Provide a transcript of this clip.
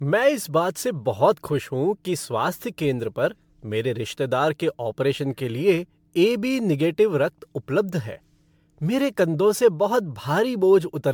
मैं इस बात से बहुत खुश हूँ कि स्वास्थ्य केंद्र पर मेरे रिश्तेदार के ऑपरेशन के लिए ए.बी. निगेटिव रक्त उपलब्ध है। मेरे कंधों से बहुत भारी बोझ उतर